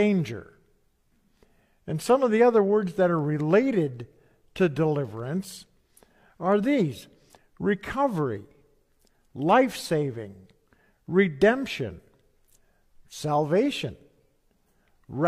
danger. And some of the other words that are related to deliverance are these recovery, life saving, redemption, salvation,